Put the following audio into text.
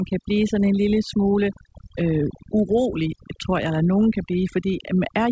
kan blive sådan en lille smule øh, urolig, tror jeg, eller nogen kan blive, fordi er